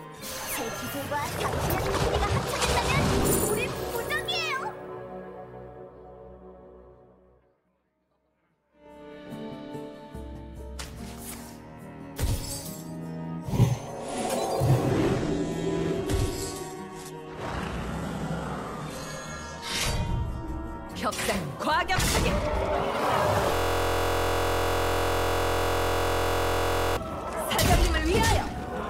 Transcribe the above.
적상 과격하게